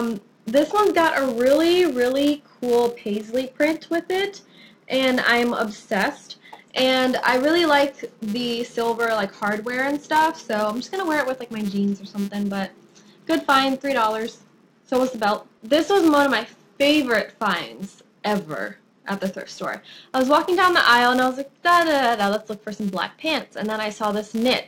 this one's got a really, really cool paisley print with it and I'm obsessed. And I really like the silver like hardware and stuff, so I'm just gonna wear it with like my jeans or something, but good find, three dollars. So what's the belt. This was one of my favorite finds ever at the thrift store. I was walking down the aisle and I was like, da da da, da let's look for some black pants. And then I saw this knit